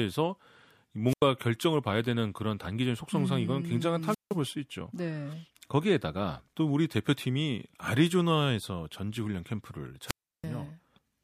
경기에서 뭔가 결정을 봐야 되는 그런 단기적인 속성상 이건 굉장한 볼 수 있죠. 네. 거기에다가 또 우리 대표팀이 아리조나에서 전지훈련 캠프를 네, 차렸거든요. 네,